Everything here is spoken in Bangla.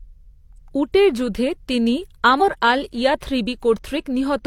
উটের যুদ্ধে তিনি আমর আল ইয়থরিবি কর্তৃক নিহত